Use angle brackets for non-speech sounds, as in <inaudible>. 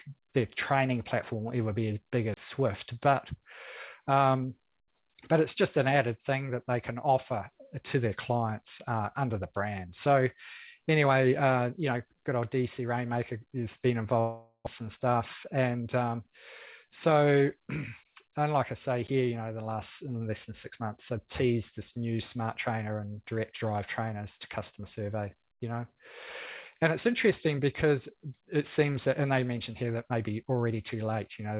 their training platform will ever be as big as Zwift, but um, but it's just an added thing that they can offer to their clients uh, under the brand. So anyway, uh, you know, good old DC Rainmaker has been involved this and stuff. And um, so, <clears throat> and like I say here, you know, the last in less than six months, I've teased this new smart trainer and direct drive trainers to customer survey, you know. And it's interesting because it seems that, and they mentioned here that maybe already too late, you know,